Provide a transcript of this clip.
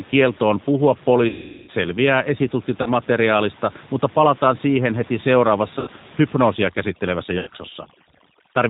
kieltoon puhua poliisille selviää esitutkintamateriaalista, mutta palataan siihen heti seuraavassa hypnoosia käsittelevässä jaksossa.